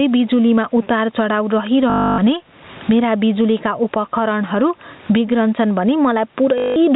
बिजुलीमा उतारचढाव रहिरह्यो भने मेरा बिजुलीका उपकरणहरू बिग्रन्छन् भनी मलाई पुरै